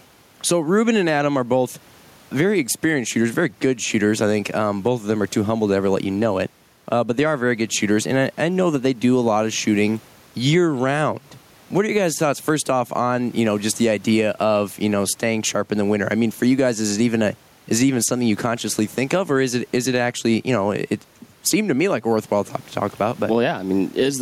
So Ruben and Adam are both very experienced shooters, very good shooters. I think um, both of them are too humble to ever let you know it, uh, but they are very good shooters, and I, I know that they do a lot of shooting year round. What are you guys' thoughts first off on you know just the idea of you know staying sharp in the winter? I mean, for you guys, is it even a is it even something you consciously think of, or is it is it actually you know it seemed to me like a worthwhile topic to talk about. But well, yeah, I mean, is